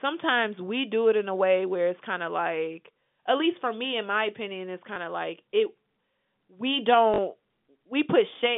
sometimes we do it in a way where it's kind of like, at least for me, in my opinion, it's kind of like it. We don't we put shade